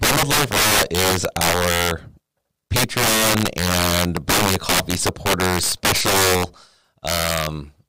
Blended Life Raw is our Patreon and Buy Me a Coffee supporters special um,